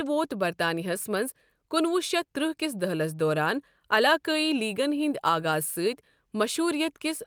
ووت برطانِیاہس منٛز کُنہٕ وُہ شتھ ترٕہ كِس دہِلِس دوران علاقٲیی لیٖگن ہِنٛدِ آغازٕ سۭتۍ مشہوٗرِیت کِس